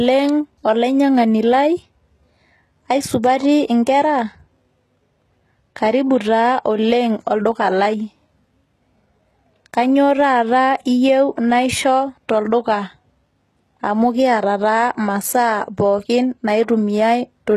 oleng' olainyang'ani lai. Aisupati inkera? Karibu taa oleng' olduka lai. Kainyoo taata iyieu naishoo tolduka? Amu kiata taa masaa pookin naitumiai